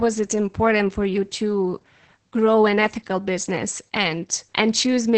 was it important for you to grow an ethical business and and choose